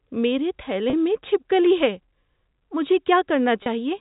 میرے تھیلے میں چھپکلی ہے۔ مجھے کیا کرنا چاہیے؟